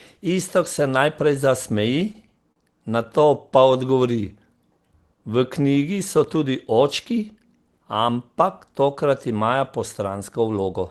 Iztok se najprej zasmeji, nato pa odgovori: "V knjigi so tudi očki, ampak tokrat imajo postransko vlogo.